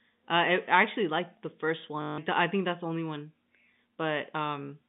Uh, I actually liked the first one. Like the, I think that's the only one, but um,